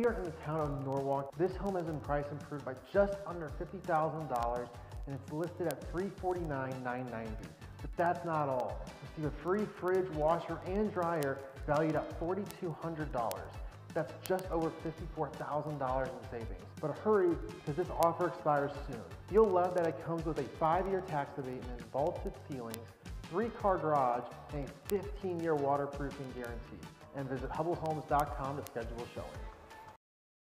are in the town of Norwalk. This home has been price improved by just under $50,000 and it's listed at $349,990. But that's not all. Receive a free fridge, washer, and dryer valued at $4,200. That's just over $54,000 in savings. But hurry, because this offer expires soon. You'll love that it comes with a five-year tax abatement, vaulted ceilings, three-car garage, and a 15-year waterproofing guarantee. And visit hubbellhomes.com to schedule a showing.